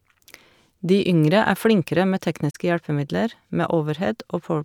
De yngre er flinkere med tekniske hjelpemidler, med overhead og